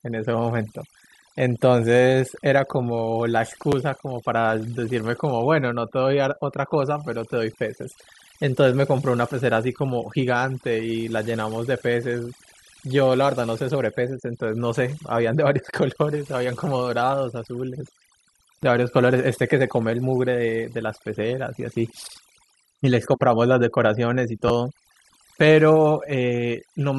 en ese momento. Entonces era como la excusa como para decirme como, bueno, no te doy ar- otra cosa, pero te doy peces. Entonces me compró una pecera así como gigante y la llenamos de peces. Yo la verdad no sé sobre peces, entonces no sé, habían de varios colores, habían como dorados, azules, de varios colores. Este que se come el mugre de, de las peceras y así y les compramos las decoraciones y todo. Pero eh, no me